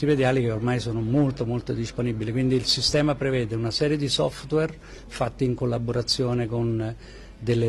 multimediali che ormai sono molto molto disponibili, quindi il sistema prevede una serie di software fatti in collaborazione con delle